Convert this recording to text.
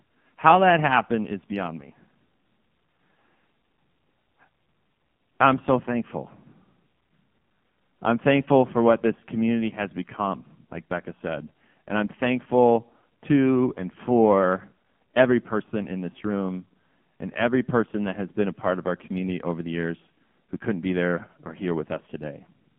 how that happened is beyond me. I'm so thankful. I'm thankful for what this community has become, like Becca said. And I'm thankful to and for every person in this room and every person that has been a part of our community over the years who couldn't be there or here with us today.